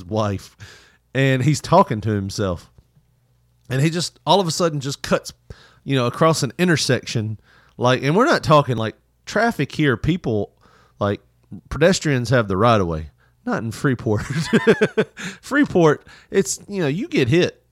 wife, and he's talking to himself, and he just all of a sudden just cuts, you know, across an intersection, like, and we're not talking like traffic here, people, like pedestrians have the right of way. Not in Freeport. Freeport, it's you know you get hit.